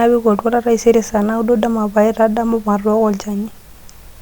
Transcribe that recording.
napik oltuala taisere saa naaudo dama paitadamu matooko olchani